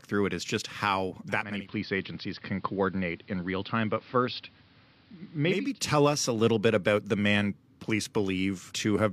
through it is just how that many police agencies can coordinate in real time. But first, maybe tell us a little bit about the man police believe to have